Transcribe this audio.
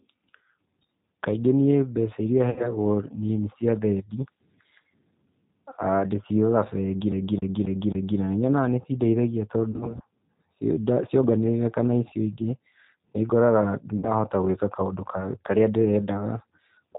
Kaingĩ niĩ mbeca iria heagwo niĩ nĩ cia thendi. Ndicigaga bengi, na nĩ nyonaga nĩcindeithagia tondũ cionganĩrĩrĩka na icio ingĩ, nĩngoraga nĩndahota gwĩka kaũndũ karĩa ndĩrendaga